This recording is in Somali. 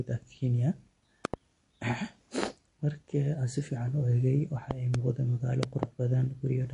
mid ah Kenya, markaan si fiican u eegay wa magaalo qurux badan guriyo